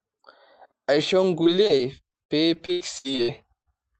Aisho nkulie pee ipik siiye?